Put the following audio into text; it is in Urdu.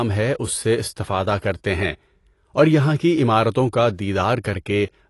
ہے اُس سے استفادہ کرتے ہیں اور یہاں کی عمارتوں کا دیدار کر کے